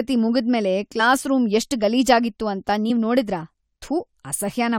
ಮುಗುದ್ಮೇಲೆ classroom ಎಷ್ಟ್ ಗಲೀಜಾಗಿತ್ತು ಅಂತ ನೀವ್ ನೋಡಿದ್ರಾ? ಥೂ, ಅಸಹ್ಯನಪ.